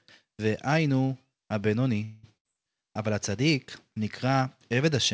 והיינו הבינוני. אבל הצדיק נקרא עבד השם,